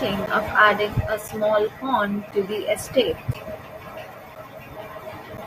of adding a small pond to the estate.